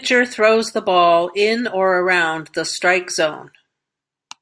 pitcher throws the ball in or around the "strike zone".